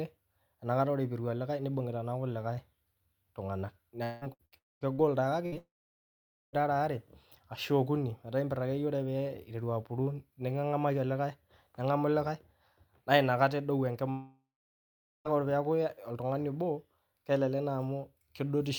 inakata eipiriuta olikai, neibung'uta naa lkulikai tungana, ina amu kegol taa kake irara aare ashu okuni, mataa iimpir ake iye ore pee eitaru aapuru niking'amaki likae, neng'amu likae na inakata edeu enkima kake ore peaku oltungani oboo kelelek naa amu kedotisho